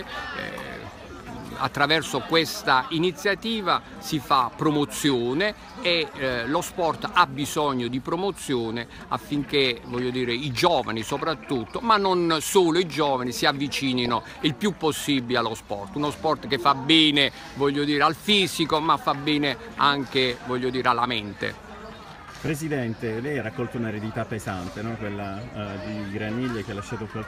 eh, attraverso questa iniziativa si fa promozione e eh, lo sport ha bisogno di promozione affinché dire, i giovani soprattutto, ma non solo i giovani, si avvicinino il più possibile allo sport. Uno sport che fa bene dire, al fisico ma fa bene anche dire, alla mente. Presidente, lei ha raccolto un'eredità pesante, no? quella uh, di Graniglia che ha lasciato qualche